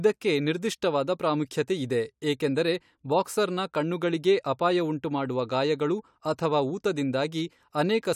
ಇದಕ್ಕೆ ನಿರ್ದಿಷ್ಟವಾದ ಪ್ರಾಮುಖ್ಯತೆ ಇದೆ, ಏಕೆಂದರೆ ಬಾಕ್ಸರ್ನ ಕಣ್ಣುಗಳಿಗೇ ಅಪಾಯವುಂಟುಮಾಡುವ ಗಾಯಗಳು ಅಥವಾ ಊತದಿಂದಾಗಿ ಅನೇಕ